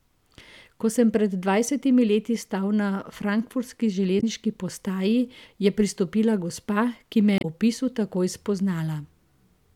Ko sem pred dvajsetimi leti stal na frankfurtski železniški postaji, je pristopila gospa, ki me po opisu takoj spoznala.